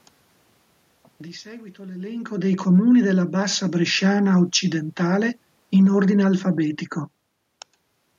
Di seguito l'elenco dei comuni della Bassa Bresciana occidentale in ordine alfabetico.